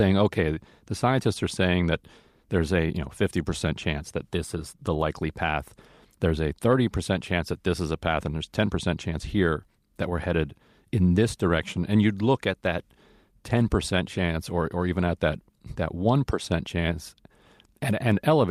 saying, okay, the scientists are saying that there's a you know 50% chance that this is the likely path. There's a 30% chance that this is a path, and there's 10% chance here that we're headed in this direction. And you'd look at that 10% chance, or or even at that that 1% chance, and and elevate